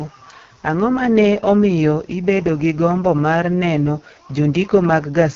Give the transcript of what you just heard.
Ang’o ma ne omiyo ibedo gi gombo mar neno jondiko mag